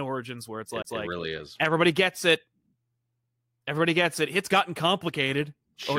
origins where it's like it really is. Everybody gets it. Everybody gets it. It's gotten complicated sure